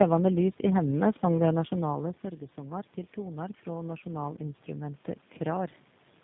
levande lys i hendene song dei nasjonale sørgesongar til tonar frå nasjonalinstrumentet krar.